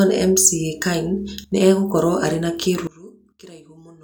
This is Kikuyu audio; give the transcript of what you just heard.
McCain nĩ egũkorũo arĩ na kĩruru kĩraihu mũno".